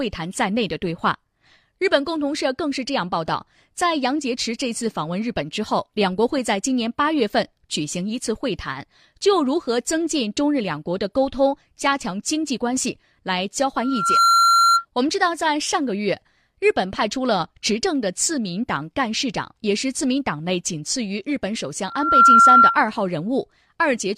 谈在内的对话。日本共同社更是这样报道：在杨洁篪这次访问日本之后，两国会在今年八月份举行一次会谈，就如何增进中日两国的沟通、加强经济关系来交换意见。我们知道，在上个月，日本派出了执政的自民党干事长，也是自民党内仅次于日本首相安倍晋三的二号人物。二杰